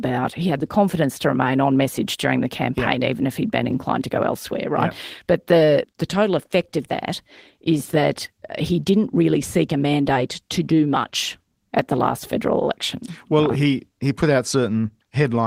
about. He had the confidence to remain on message during the campaign, even if he'd been inclined to go elsewhere, right? Yeah. But the, the total effect of that is that he didn't really seek a mandate to do much at the last federal election. Well, right? he, he put out certain headline